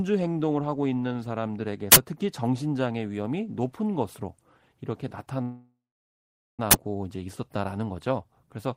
행동을 하고 있는 사람들에게서 특히 정신장애 위험이 높은 것으로 이렇게 나타나고 이제 있었다라는 거죠. 그래서